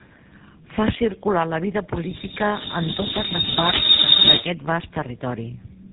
Fa circular la vida política en totes les parts d'aquest vast territori.